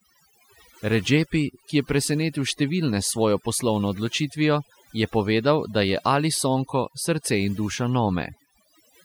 Redzepi, ki je presenetil številne s svojo poslovno odločitvijo, je povedal, da je Ali Sonko srce in duša Nome.